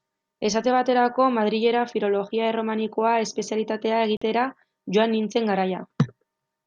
Esate baterako, Madrilera Filologia Erromanikoa espezialitatea egitera joan nintzen garaia.